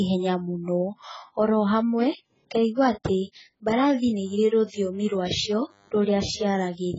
ĩhenya mũno orohamwe ngaigua atĩ mbarathi nĩire rũthiomi rwacĩo rũria cĩaragĩrio.